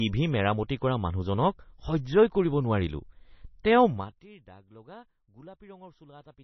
TV মেৰামতি কৰা মানুহজনক সহ্যই কৰিব নোৱাৰিলোঁ। তেওঁ মাটিৰ দাগ লগা গোলাপী ৰঙৰ চোলা এটা